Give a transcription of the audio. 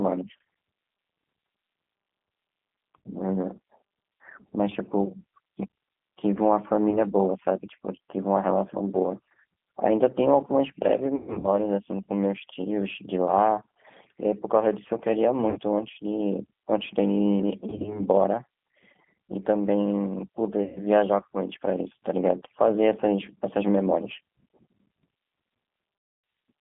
memórias, né? Mas, tipo, tive uma família boa, sabe? Tipo, tive uma relação boa. Ainda tenho algumas breves memórias, assim, com meus tios de lá. E aí, por causa disso, eu queria muito, antes de, antes dele ir, ir embora, e também poder viajar com eles para isso, tá ligado? Fazer essas, essas memórias.